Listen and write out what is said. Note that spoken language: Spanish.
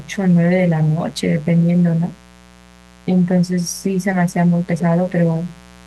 o nueve de la noche, dependiendo, ¿no? Entonces sí se me hacía muy pesado, pero